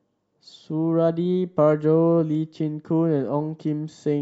Suradi Parjo Lee Chin Koon and Ong Kim Seng